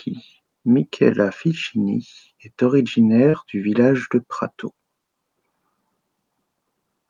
Michela Figini est originaire du village de Prato.